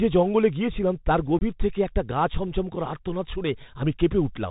যে জঙ্গলে গিয়েছিলাম, তার গভীর থেকে একটি গা ছমছম করা আর্তনাদ শুনে আমি কেঁপে উঠলাম!